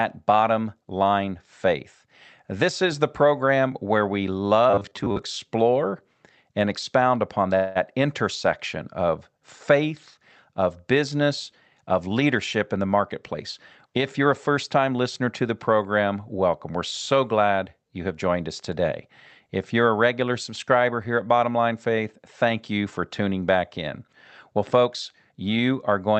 at Bottom Line Faith. This is the program where we love to explore and expound upon that intersection of faith, of business, of leadership in the marketplace. If you're a first time listener to the program, welcome. We're so glad you have joined us today. If you're a regular subscriber here at Bottom Line Faith, thank you for tuning back in. Well, folks, you are going